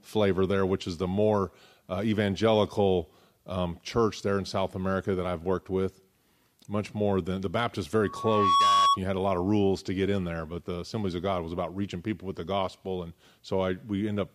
flavor there, which is the more uh, evangelical um, church there in South America that I've worked with. Much more than the Baptists, very closed off. And you had a lot of rules to get in there, but the Assemblies of God was about reaching people with the gospel, and so I we end up